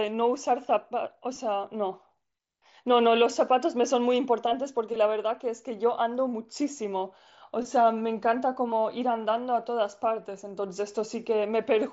de no usar zapatos, o sea, no. No, no, los zapatos me son muy importantes porque la verdad que es que yo ando muchísimo. O sea, me encanta como ir andando a todas partes. Entonces, esto sí que me